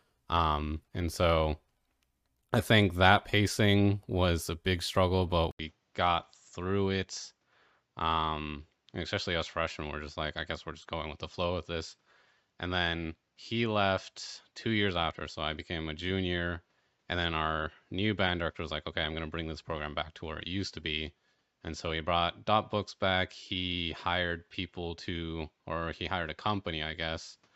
Um, and so I think that pacing was a big struggle, but we got through it. Um, especially us freshmen we're just like, I guess we're just going with the flow of this. And then he left two years after, so I became a junior. And then our new band director was like, okay, I'm going to bring this program back to where it used to be. And so he brought dot books back. He hired people to, or he hired a company, I guess,